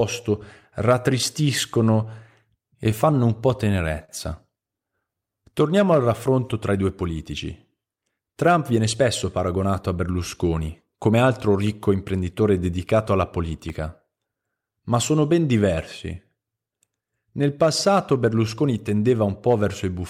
rattristiscono e fanno un po' tenerezza. Torniamo al raffronto tra i due politici. Trump viene spesso paragonato a Berlusconi, come altro ricco imprenditore dedicato alla politica. Ma sono ben diversi. Nel passato Berlusconi tendeva un po' verso il